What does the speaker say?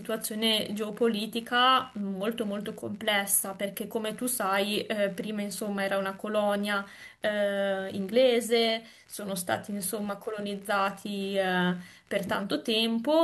situazione geopolitica molto molto complessa perché come tu sai eh, prima insomma era una colonia eh, inglese, sono stati insomma colonizzati. eh, per tanto tempo